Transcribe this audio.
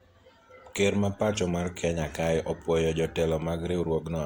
ker ma pacho mar kenya kae opwoyo jotelo mag riwruogno